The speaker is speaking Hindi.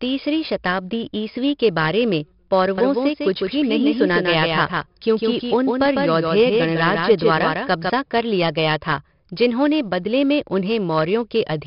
तीसरी शताब्दी ईस्वी के बारे में पौरवों से कुछ भी नहीं सुना गया था क्योंकि उन पर यौधेय गणराज्य द्वारा कब्जा कर लिया गया था, जिन्होंने बदले में उन्हें मौर्यों के